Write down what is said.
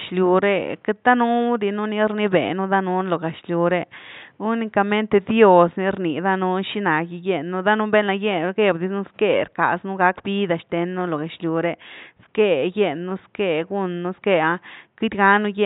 gëxlyw re, queity danuudi nú ni rnibe nú danuun lo gëxlyw re, únicamente dios ni rni danuun xina gy gien nú, danuun val´na gye- geby diz nú zque rcas nú gac vida xthen nú lo gëxlyw re, zqué gien nú, zqué gún nú zqué’a, queity ga nú gien